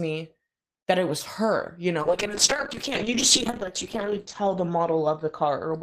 me that it was her, you know, like, and it's dark, you can't, you just see headlights, you can't really tell the model of the car or